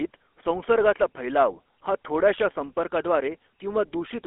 संसर्गाचा फैलाव हा थोड्याशा संपर्काद्वारे किंवा दूषित